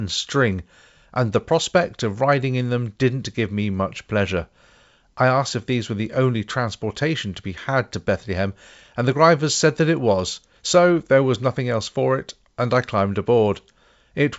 and string, and the prospect of riding in them didn't give me much pleasure. I asked if these were the only transportation to be had to Bethlehem, and the drivers said that it was, so there was nothing else for it, and I climbed aboard. It